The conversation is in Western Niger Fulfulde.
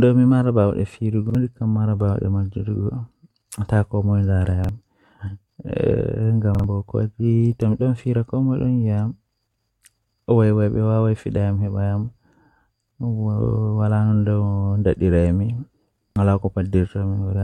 laabi kadi, e